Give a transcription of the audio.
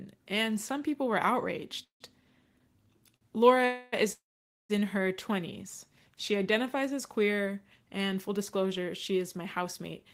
and some people were outraged. Laura is in her 20s. She identifies as queer, and full disclosure, she is my housemate,